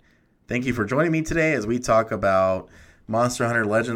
Thank you for joining me today as we talk about Monster Hunter Legends